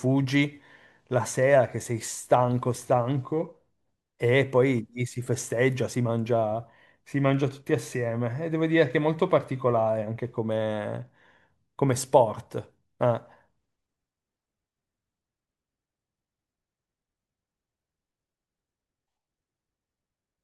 rifugi la sera che sei stanco, stanco, e poi lì si festeggia, si mangia si mangia tutti assieme e devo dire che è molto particolare anche come, come sport. Ah,